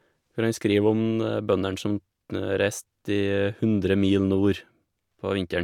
Hvor han skriver om ne bøndene som tne reiste i hundre mil nord, på vinteren.